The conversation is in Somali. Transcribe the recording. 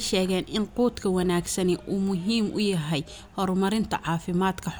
sheegeen in quudka wanaagsani uu muhiim u yahay horumarinta caafimaadka